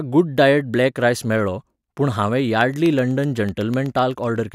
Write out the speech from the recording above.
good diet black rice मेळ्ळो, पूण हांवें Yardley London gentleman talc order